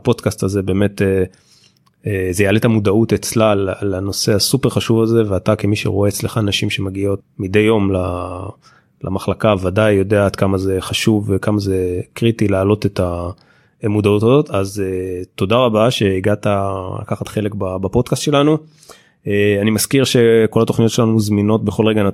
הפודקאסט הזה באמת... אה, זה יעלה את המודעות אצלה לנושא הסופר חשוב הזה ואתה כמי שרואה אצלך נשים שמגיעות מדי יום למחלקה ודאי יודע עד כמה זה חשוב וכמה זה קריטי להעלות את המודעות הזאת אז אה, תודה רבה שהגעת לקחת חלק בפודקאסט שלנו. אה, אני מזכיר שכל התוכניות שלנו זמינות בכל רגע